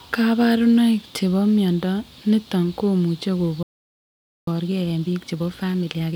kabarunaik chebo mnyondo niton komuche kobor gee en biik chebo family